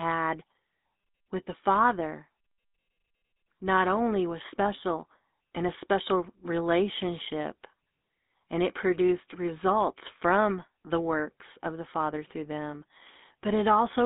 had with the Father not only was special and a special relationship, and it produced results from the works of the Father through them, but it also